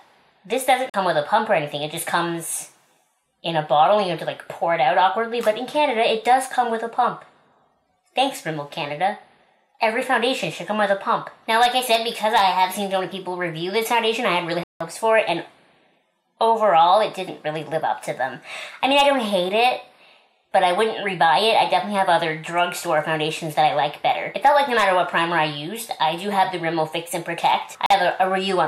this doesn't come with a pump or anything. It just comes in a bottle and you have to like pour it out awkwardly. But in Canada, it does come with a pump. Thanks, Rimmel Canada. Every foundation should come with a pump. Now, like I said, because I have seen so many people review this foundation, I had really hopes for it, and overall, it didn't really live up to them. I mean, I don't hate it, but I wouldn't rebuy it. I definitely have other drugstore foundations that I like better. It felt like no matter what primer I used, I do have the Rimmel Fix and Protect. I have a, a review on,